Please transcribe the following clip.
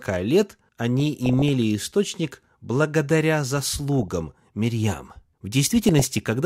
лет они имели источник благодаря заслугам Мирьям. В действительности, когда